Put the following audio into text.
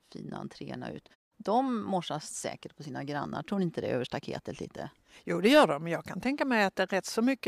fina entréerna ut. De morsas säkert på sina grannar, tror ni inte det, över staketet lite? Jo, det gör de. Jag kan tänka mig att det är rätt så